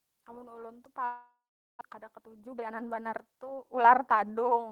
Amun ulun tu paling kada ketuju gelianan banar tu ular tandung